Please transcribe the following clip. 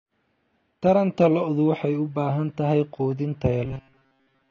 Taranta lo'du waxay u baahan tahay quudin tayo leh.